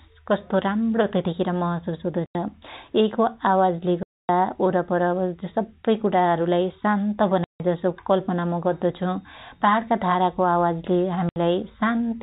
कस्तो राम्णो त्यतिखेर महशुस हुदो । यैको आवाजले वरपर सब्बै कुणाहरुलाई शान्त बनायाजसो कल्पना मु गद्दो छु । पाहाणका धाराको आवाजले हामीलाई शान्ती